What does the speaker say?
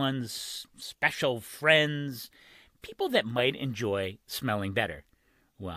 ones, special friends, people that might enjoy smelling better. Well,